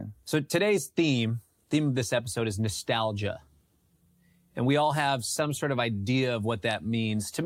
So today's theme, theme of this episode is nostalgia. And we all have some sort of idea of what that means. To